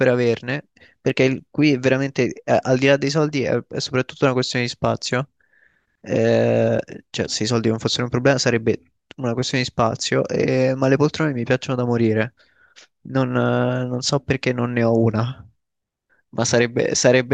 per averne, perché il- qui è veramente, eh, al di là dei soldi, è, è soprattutto una questione di spazio. Eh, cioè, se i soldi non fossero un problema, sarebbe una questione di spazio, eh, ma le poltrone mi piacciono da morire. Non, eh, non so perché non ne ho una, ma sarebbe, sarebbe-